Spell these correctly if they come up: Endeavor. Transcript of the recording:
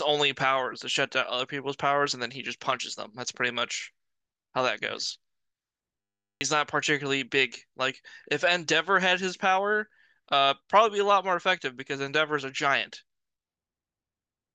only power is to shut down other people's powers, and then he just punches them. That's pretty much how that goes. he's not particularly big. Like if Endeavor had his power, uh, probably be a lot more effective because Endeavor's a giant,